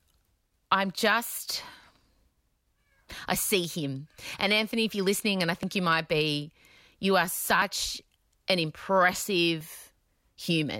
I'm just, I see him. And Anthony, if you're listening, and I think you might be, you are such an impressive human,